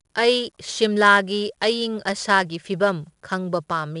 ꯑꯩ ꯁꯤꯝꯂꯥꯒꯤ ꯑꯌꯤꯡ ꯑꯁꯥꯒꯤ ꯐꯤꯕꯝ ꯈꯪꯕ ꯄꯥꯝꯃꯤ꯫